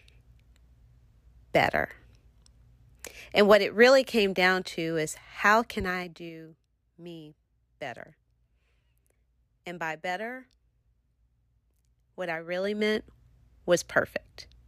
better? And what it really came down to is how can I do me better? And by better, what I really meant was perfect.